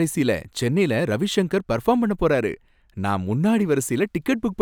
சென்னைல ரவிஷங்கர் பெர்ஃபார்ம் பண்ண போறாரு. நான் முன்னாடி வரிசைல டிக்கெட் புக்